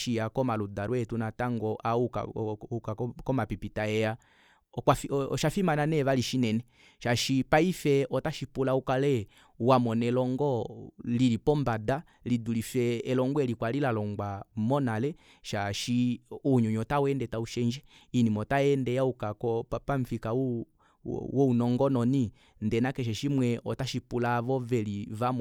ya komaludalo etu natango aa ayuka ko- ko komapipi taeya osha fimana vee vali shinene shaashi paife ota shipula ukale wamona elongo lili pombada lidulife elongo eli kwali lalongwa monale shaashi ounyuni otaweende taushendje oinima ota yeende pamufika wuu wunongononi ndee nakeshe shimwe otashipula aavo vamona